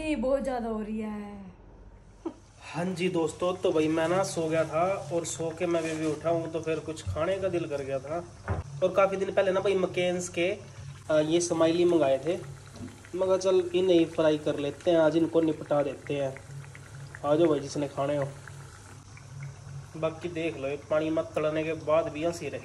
बहुत ज़्यादा हो रही है हाँ जी दोस्तों तो भाई मैं ना सो गया था और सो के मैं भी उठा हूँ तो फिर कुछ खाने का दिल कर गया था और काफ़ी दिन पहले ना भाई मकेन्स के ये समाइली मंगाए थे मगर चल इन ही फ्राई कर लेते हैं आज इनको निपटा देते हैं आ जाओ भाई जिसने खाने हो बाकी देख लो पानी मत तड़ने के बाद भी हंसी